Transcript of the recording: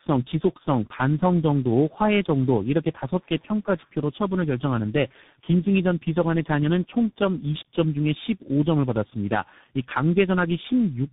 지속성, 반성 정도, 화해 정도 이렇게 다섯 개 평가 지표로 처분을 결정하는데 김승희 전 비서관의 자녀는 총점 20점 중에 중에 15점을 받았습니다. 이 강제 전학이 16점